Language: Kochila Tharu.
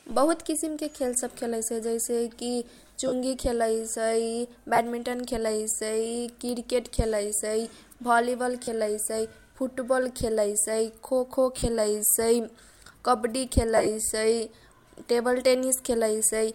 बहुत किसिमके खेल सब खेलैसै जैसेकी चुंगी खेलैसै, बेडमिनटन खेलैसै, किर्केट खेलैसै, भोलीबल खैलैसै, फुटबल खेलैसै, खोखो खेलैसै, कबड्डी खेलैसै, टेबलटेनिस खेलैसै,